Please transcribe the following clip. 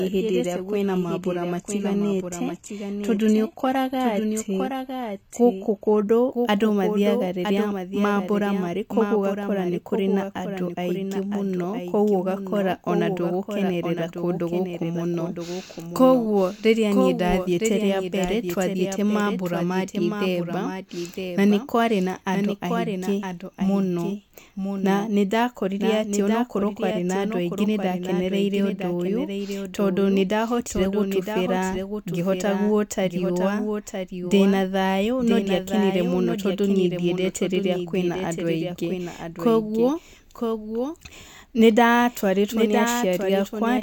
ndiendete gũthiĩ hĩndĩ ĩrĩa kwĩna mambũra matiganĩte, tondũ nĩ ũkoraga atĩ, gũkũ kũndũ andũ mathiaga rĩrĩa mambũra marĩ, koguo ũgakora nĩ kũrĩ na andũ aingĩ mũno, koguo ũgakora ona ndũgũkenerera kũndũ gũkũ mũno koguo rĩrĩa niĩ ndathiĩte rĩa mbere, twathiĩte mambũra ma ndithemba, na nĩkwarĩ na andũ aingĩ mũno, na nĩndakorire atĩ onokwarwo kwarĩ na andũ aingĩ nĩndakenereire ũndũ ũyũ, tondũ nĩndahotire gũtubĩra, ngĩhota guota riua ndĩna thayũ, no ndiakenire mũno tondũ niĩ ndiendete rĩrĩa kwĩna andũ aingĩ. Koguo, nĩndatwarĩtwo nĩ aciari akwa